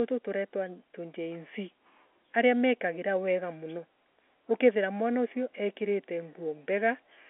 tutu turetw tu genz aria mekagira wega muno. Ukethiira mwana ucio ekirete nguo mbega